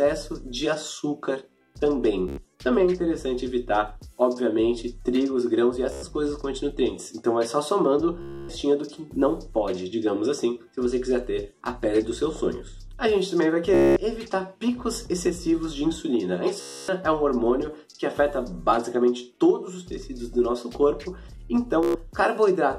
excesso de açúcar também. Também é interessante evitar, obviamente, trigos, grãos e essas coisas com antinutrientes. Então vai só somando listinha do que não pode, digamos assim, se você quiser ter a pele dos seus sonhos. A gente também vai querer evitar picos excessivos de insulina. A insulina é um hormônio que afeta basicamente todos os tecidos do nosso corpo, então carboidratos